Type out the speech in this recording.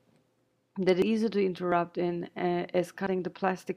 that is easy to interrupt in uh, is cutting the plastic